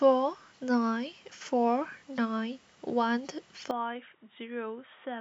four nine four nine one five zero seven